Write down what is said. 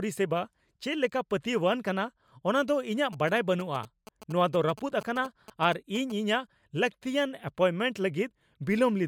ᱯᱚᱨᱤᱥᱮᱵᱟ ᱪᱮᱫ ᱞᱮᱠᱟ ᱯᱟᱹᱛᱭᱟᱹᱣᱟᱱ ᱠᱟᱱᱟ ᱚᱱᱟ ᱫᱚ ᱤᱧᱟᱹᱜ ᱵᱟᱰᱟᱭ ᱵᱟᱹᱱᱩᱜᱼᱟ ᱾ ᱱᱚᱣᱟ ᱫᱚ ᱨᱟᱹᱯᱩᱫ ᱟᱠᱟᱱᱟ, ᱟᱨ ᱤᱧ ᱤᱧᱟᱹᱜ ᱞᱟᱹᱠᱛᱤᱭᱟᱱ ᱮᱹᱯᱚᱭᱢᱮᱱᱴ ᱞᱟᱹᱜᱤᱫ ᱵᱤᱞᱚᱢ